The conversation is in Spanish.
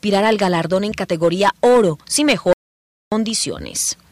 aspirar al galardón en categoría oro si mejora condiciones.